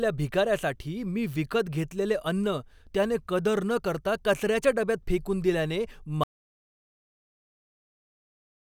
भिकाऱ्यासाठी मी विकत घेतलेले अन्न, त्याने कदर न करता कचऱ्याच्या डब्यात फेकून दिल्याने